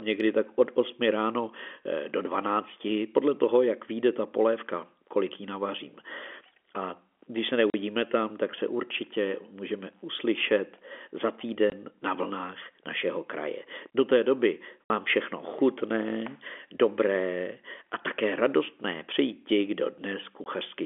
někdy tak od 8 ráno eh, do 12, podle toho, jak vyjde ta polévka, kolik ji navařím. A když se neuvidíme tam, tak se určitě můžeme uslyšet za týden na vlnách našeho kraje. Do té doby vám všechno chutné, dobré a také radostné přeji ti, kdo dnes kuchařsky